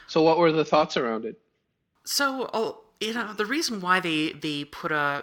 So what were the thoughts around it? So oh, you know the reason why they they put a